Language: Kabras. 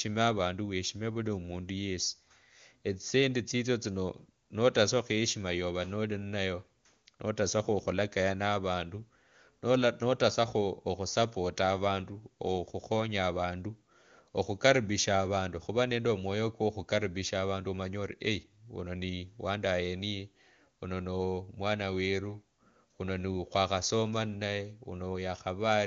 avandu weshime vuli omundu yesi. Etsisendi tsitsyo tsino notesekho notesakho heshima yova nolininey. notasakho okhulakaya na vandu ala notesakho okhusaporta avandu. okhukhonya avandu. okhukaribisha avandu omanye ori ee. wuno ni wandaye niye wuno no mwana weru wono khwakhasoma ninaye wono yakhava